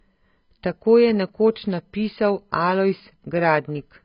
Tako je nekoč napisal Alojz Gradnik.